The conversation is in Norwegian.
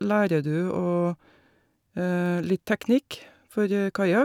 lærer du å litt teknikk for